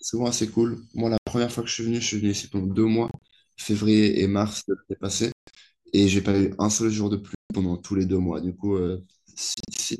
souvent assez cool. Moi, la première fois que je suis venu, je suis venu ici pendant deux mois, février et mars de l'année passée, et j'ai pas eu un seul jour de pluie pendant tous les deux mois. Du coup, euh, si, si